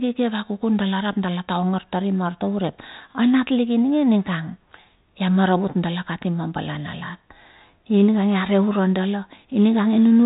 ike vakuku dala ta ongor tari ma artovo, urep anatlik ininge ningang ia maravut dala kati ma balanalar, ininga ia re ure dala, inunure